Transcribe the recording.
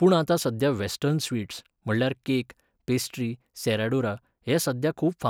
पूण आतां सध्या वॅस्टर्न स्वीट्स, म्हळ्यार केक, पेस्ट्री, सेराडुरा, हें सध्या खूब